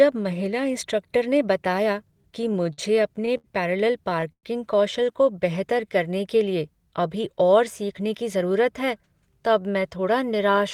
जब महिला इंस्ट्रक्टर ने बताया कि मुझे अपने पैरलल पार्किंग कौशल को बेहतर करने के लिए अभी और सीखने की जरूरत है तब मैं थोड़ा निराश